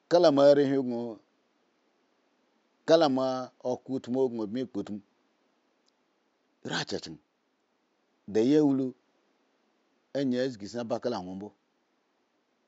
Kalamo arehwin gon ka la mo oko timu bmi kpo utmu ri chachen da ayawulu ayin a zga sin baka la won ambo